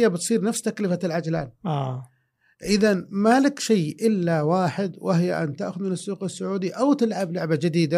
بتصير نفس تكلفه العجلان آه. اذا ما لك شيء الا واحد وهي ان تاخذ من السوق السعودي او تلعب لعبه جديده